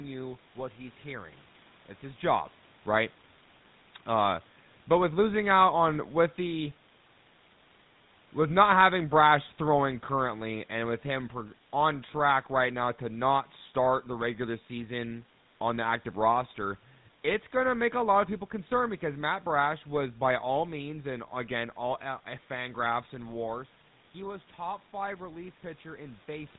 you what he's hearing. It's his job, right? Uh, but with losing out on with the with not having Brash throwing currently, and with him on track right now to not start the regular season on the active roster, it's going to make a lot of people concerned because Matt Brash was, by all means, and again, all uh, uh, fan graphs and wars, he was top five relief pitcher in baseball